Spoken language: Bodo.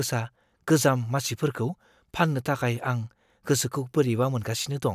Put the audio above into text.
गोजाम मासिफोरखौ फान्नो थाखाय आं गोसोखौ बोरैबा मोनगासिनो दं।